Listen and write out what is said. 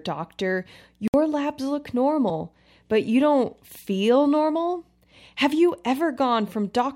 doctor, your labs look normal, but you don't feel normal? Have you ever gone from doctor